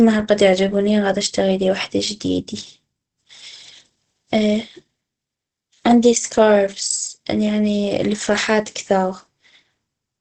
ما هلقد يعجبوني ينغاد اشتغيلي وحدي جديدي اي عندي سكارفس يعني يعني لفاحات كثاغ